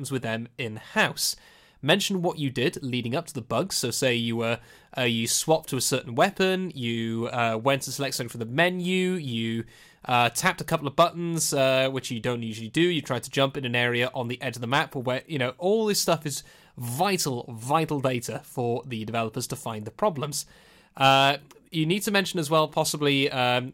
with them in house mention what you did leading up to the bugs so say you were uh, you swapped to a certain weapon you uh, went to select something from the menu you uh, tapped a couple of buttons uh, which you don't usually do you tried to jump in an area on the edge of the map or where you know all this stuff is vital vital data for the developers to find the problems uh, you need to mention as well, possibly, um,